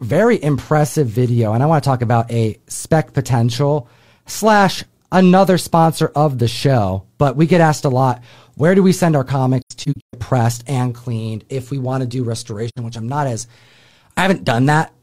very impressive video. And I want to talk about a spec potential slash another sponsor of the show. But we get asked a lot where do we send our comics to get pressed and cleaned if we want to do restoration, which I'm not as, I haven't done that